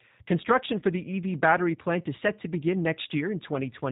Construction for the EV battery plant is set to begin next year in 2023